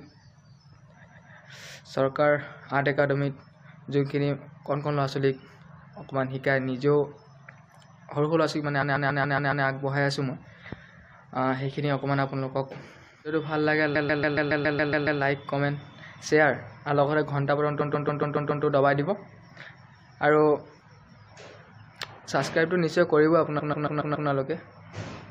চৰকাৰ আৰ্ট একাডেমীত যোনখিনি কণ কণ ল'ৰা ছোৱালীক অকণমান শিকাই নিজেও সৰু সৰু ল'ৰা ছোৱালীক মানে আগবঢ়াই আছোঁ মই সেইখিনি অকণমান আপোনালোকক যদি ভাল লাগে লাইক কমেণ্ট শ্বেয়াৰ আৰু লগতে ঘণ্টা বটনটো দবাই দিব আৰু ছাবস্ক্ৰাইবটো নিশ্চয় কৰিব আপোনালোকে